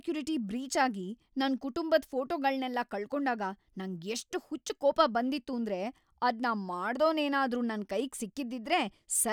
security breach ಆಗಿ ನನ್ ಕುಟುಂಬದ್ ಫೋಟೋಗಳ್ನೆಲ್ಲ ಕಳ್ಕೊಂಡಾಗ ನಂಗ್‌ ಎಷ್ಟ್ ಹುಚ್ಚ್‌ ಕೋಪ ಬಂದಿತ್ತೂಂದ್ರೆ ಅದ್ನ ಮಾಡ್ದೋನೇನಾದ್ರೂ ನನ್‌ ಕೈಗ್‌ ಸಿಕ್ಕಿದ್ದಿದ್ರೆ